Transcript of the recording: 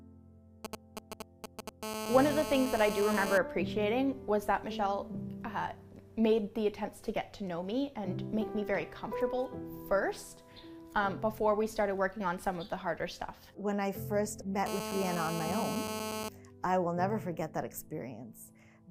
One of the things that I do remember appreciating was that Michelle uh, made the attempts to get to know me and make me very comfortable first um, before we started working on some of the harder stuff. When I first met with Rhianna on my own, I will never forget that experience